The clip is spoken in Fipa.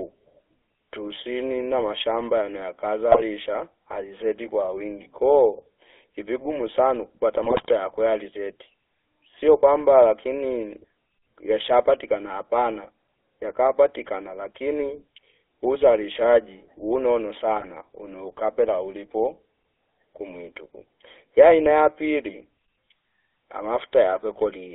tusi nina na mashamba yano yakazalisha alizeti kwa wingi koo ivigumu sanu kupata mafuta yakwe alizeti sio kwamba lakini yashapatika hapana yakapatikana lakini uzalishaji unono sana uno ukapela ulip kumwituku yaina ya pili amafuta yapwe kolie,